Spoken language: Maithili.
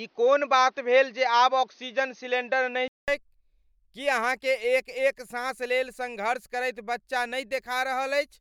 ई कोन बात भेल जे आब ऑक्सीजन सिलेंडर नहि छैक? की अहाँकेँ एक एक साँस लेल सङ्घर्ष करैत बच्चा नहि देखा रहल अछि?